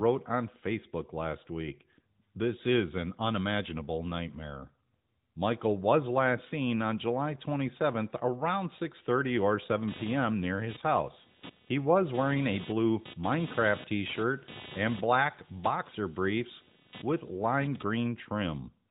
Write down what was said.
wrote on Facebook last week. This is an unimaginable nightmare. Michael was last seen on July 27th around 6:30 or 7 p.m. near his house. He was wearing a blue Minecraft t-shirt and black boxer briefs with lime green trim.